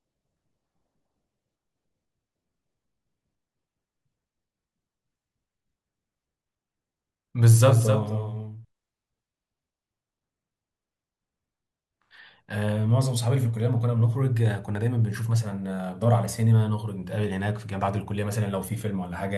بالظبط اه آه، معظم صحابي في الكلية لما كنا بنخرج آه، كنا دايما بنشوف مثلا آه، ندور على سينما نخرج نتقابل هناك في بعد الكلية مثلا لو في فيلم ولا حاجة